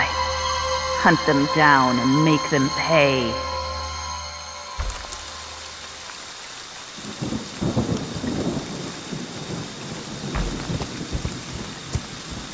Hunt them down and make them pay.